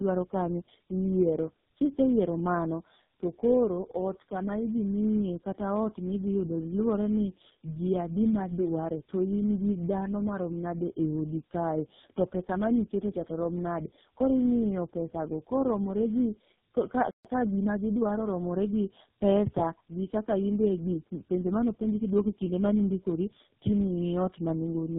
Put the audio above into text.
kidwaro kanye iyiero. Kiseyiero mano tokoro oot kama idhi miyie kata oot midhi yudo luoreni ji adi madware to ingi dhano marom nade eodi kae. Topesa mane iketocha torom nade. Koro ing'iyo pesago koromoregi ka kagima gidwaro oromoregi gi pesa gi kaka imbe gik penjo manopenji tiduoko ekinde mane indikori timiyi oot manengone